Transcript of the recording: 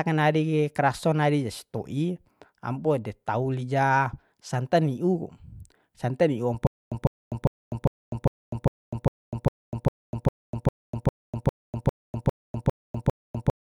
kanari kai karaso nai jasto'i ampo de tau lija santa ni'u ku santa ni'u ampon